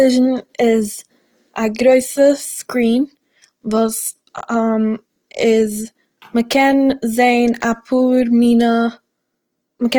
איז א גרויסע סקרין וואס איז מ'קען זען אפאר מינע- מ'קען